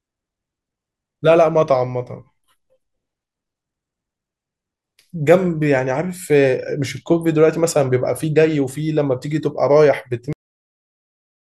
لا لا مطعم مطعم جنب يعني عارف آه، مش الكوفي دلوقتي مثلا بيبقى فيه جاي وفيه لما بتيجي تبقى رايح بتمشي ورا